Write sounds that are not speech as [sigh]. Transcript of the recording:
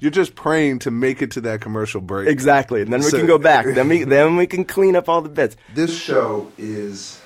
You're just praying to make it to that commercial break. Exactly, and then we can go back. [laughs] then we then we can clean up all the bits. This show is